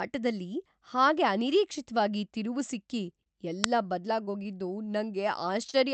ಆಟದಲ್ಲಿ ಹಾಗೆ ಅನಿರೀಕ್ಷಿತ್ವಾಗಿ ತಿರುವು ಸಿಕ್ಕಿ ಎಲ್ಲ ಬದ್ಲಾಗೋಗಿದ್ದು ನಂಗೆ ಆಶ್ಚರ್ಯ